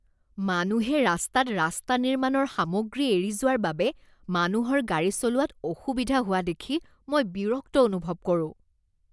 মানুহে ৰাস্তাত ৰাস্তা নিৰ্মাণৰ সামগ্ৰী এৰি যোৱাৰ বাবে মানুহৰ গাড়ী চলোৱাত অসুবিধা হোৱা দেখি মই বিৰক্ত অনুভৱ কৰোঁ।